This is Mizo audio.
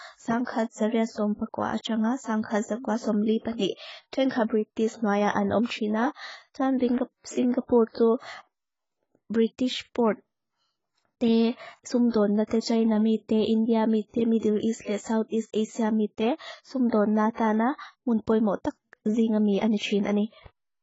sang khadzariasom pakwa achanga, sang khadzakwasom lipani, tenka British noaya an omchina. Tuan binga Singapura tu British port, te Sundon na te China mi, te India mi, te Middle East le, South East Asia mi te Sundon na tana, mun poi mo tak zi nga mi anichina ni.